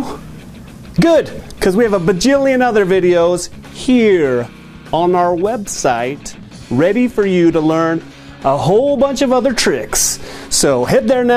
Good, because we have a bajillion other videos here on our website ready for you to learn a whole bunch of other tricks. So head there